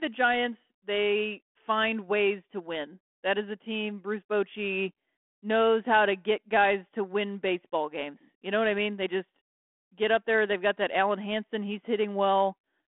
the Giants they find ways to win. That is a team Bruce Bochy knows how to get guys to win baseball games. You know what I mean? They just get up there. They've got that Alen Hanson. He's hitting well.